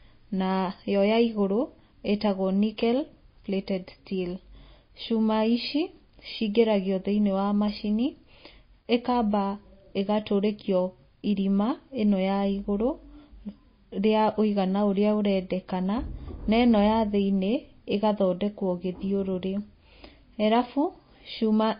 nayo ya igũru ĩĩtagwo nickel-plated steel. Cuma ici ciingĩragio thĩiniĩ wa macini ĩkamba ĩgatũrĩkio irima, ĩno ya igũrũ rĩa ũigana ũrĩa ũrendekana na ĩno ya thĩiniĩ ĩgathondekwo gĩthiũrũrĩ. Arabu, cuma